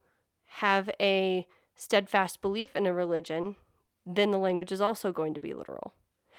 have a steadfast belief in a religion, then the language is also going to be literal.